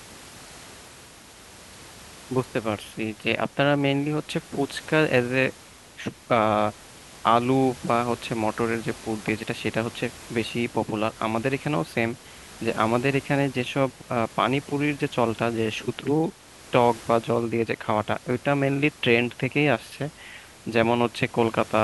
বুঝতে পারছি যে আপনারা মেইনলি হচ্ছে ফুচকা এজ এ আলু বা হচ্ছে মটরের যে পুর দিয়ে যেটা সেটা হচ্ছে বেশি পপুলার আমাদের এখানেও সেম যে আমাদের এখানে যেসব আহ, পানিপুরির যে চলটা যে শুধু টক বা জল দিয়ে যে খাওয়াটা ওইটা মেইনলি ট্রেন্ড থেকেই আসছে যেমন হচ্ছে কলকাতা